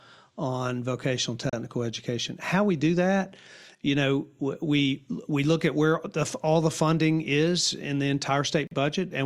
on vocational technical education. How we do that, you know we we look at where the, all the funding is in the entire state budget and